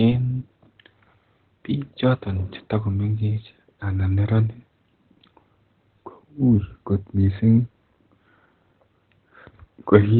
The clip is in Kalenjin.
en biik choton chetokomengech anan neranik koui kot mising korip